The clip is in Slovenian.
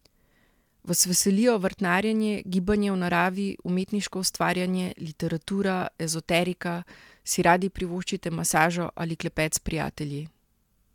Vas veselijo vrtnarjenje, gibanje v naravi, umetniško ustvarjanje, literatura, ezoterika, si radi privoščite masažo ali klepet s prijatelji?